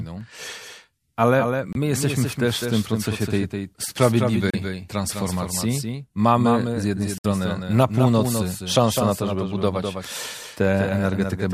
ale my jesteśmy też w tym procesie tej sprawiedliwej transformacji. Mamy z jednej strony na północy szansę na to, żeby budować tę energetykę